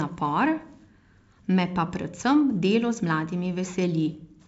napor, me pa predvsem delo z mladimi veseli.